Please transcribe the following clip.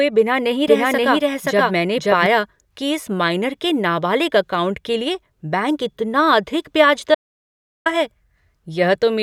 बिना नहीं रह सका जब मैंने पाया कि इस माइनर के नाबालिग के अकाउंट के लिए बैंक इतना अधिक ब्याज दर है! यह तो